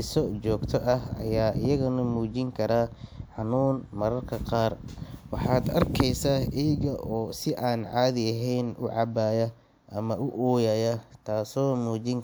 hindhiso joogto ah ayaa iyaguna muujin kara xanuun. Mararka qaar waxaad arkeysaa eeyga oo si aan caadi ahayn u cabaaya ama u ooyaya, taasoo muujin